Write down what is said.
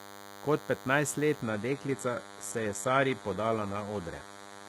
Kot petnajstletna deklica se je Sari podala na odre.